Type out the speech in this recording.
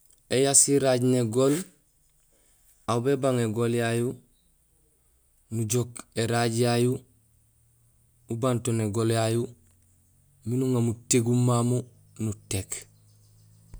Ēyá siraay négool aw bébang égool yayu, nujook éray yayu ubanto négool yayu miin uŋaar mutéguum mamu nutéék.